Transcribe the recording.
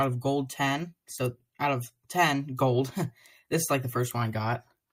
out of gold 10. So out of 10 gold, this is like the first one I got.